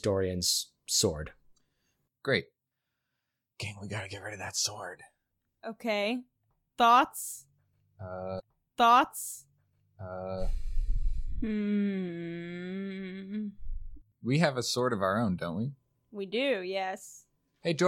Dorian's sword. Great. Gang, we gotta get rid of that sword. Okay. Thoughts? Uh. Hmm. We have a sword of our own, don't we? We do, yes. Hey,